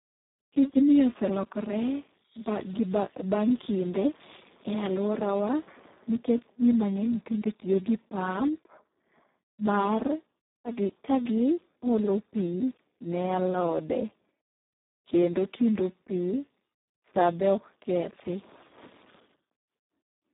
Tijni oselokore bang kinde e alworawa nikech ji mang'eny tinde tiyo gi pump mar kagi olo pi ne alode. Kendo tindo pi, sa be ok kethi.